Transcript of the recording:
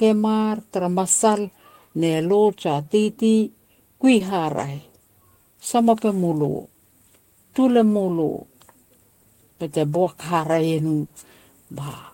takemar tara masal ne lo jia titi, kui haraeh. Samop e mulo, tul e mulo, be te boak haraeh e no, ba,